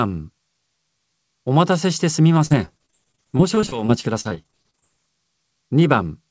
番、お待たせしてすみません。もう少々お待ちください。2番、